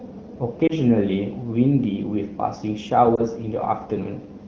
occasionally Windy with passing showers in the afternoon